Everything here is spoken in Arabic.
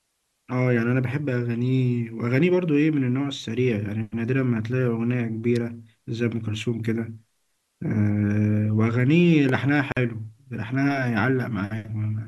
اه يعني انا بحب اغانيه واغانيه برضو ايه من النوع السريع يعني نادرا ما هتلاقي اغنيه كبيره زي ام كلثوم كده آه واغانيه لحنها حلو لحنها يعلق معاك ما- ما-